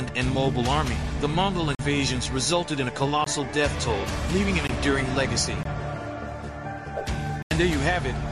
and mobile army, the Mongol invasions resulted in a colossal death toll, leaving an enduring legacy. And there you have it,